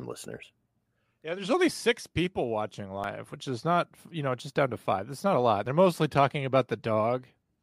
listeners. Yeah, there's only six people watching live, which is not, you know, just down to five. It's not a lot. They're mostly talking about the dog.